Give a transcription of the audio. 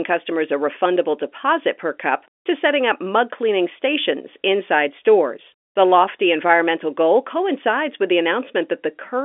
customers a refundable deposit per cup to setting up mug cleaning stations inside stores. The lofty environmental goal coincides with the announcement that the current